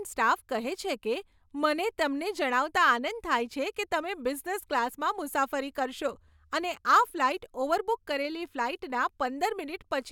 staff કહે છે કે, મને તમને જણાવતાં આનંદ થાય છે કે તમે બિઝનેસ ક્લાસમાં મુસાફરી કરશો અને આ ફ્લાઇટ ઓવરબુક કરેલી ફ્લાઇટના પંદર મિનિટ પછી